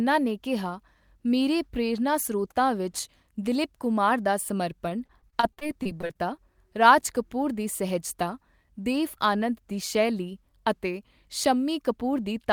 ਖੰਨਾ ਨੇ ਕਿਹਾਃ 'ਮੇਰੇ ਪ੍ਰੇਰਨਾ ਸਰੋਤਾਂ ਵਿੱਚ ਦੀਲੀਪ ਕੁਮਾਰ ਦਾ ਸਮਰਪਣ ਅਤੇ ਤੀਬਰਤਾ, ਰਾਜ ਕਪੂਰ ਦੀ ਸਹਿਜਤਾ, ਦੇਵ ਆਨੰਦ ਦੀ ਸ਼ੈਲੀ ਅਤੇ ਸ਼ੰਮੀ ਕਪੂਰ ਦੀ